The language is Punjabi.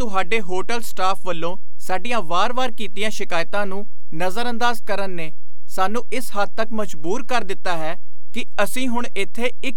ਤੁਹਾਡੇ ਹੋਟਲ ਸਟਾਫ ਵੱਲੋਂ ਸਾਡੀਆਂ ਵਾਰ ਵਾਰ ਕੀਤੀਆਂ ਸ਼ਿਕਾਇਤਾਂ ਨੂੰ ਨਜ਼ਰਅੰਦਾਜ਼ ਕਰਨ ਨੇ ਸਾਨੂੰ ਇਸ ਹੱਦ ਤੱਕ ਮਜਬੂਰ ਕਰ ਦਿੱਤਾ ਹੈ ਕੀ ਅਸੀਂ ਹੁਣ ਇੱਥੇ ਇੱਕ